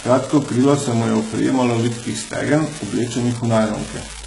Kratko krilo se mu je oprijemalo vitkih stegen, oblečenih v najlonke.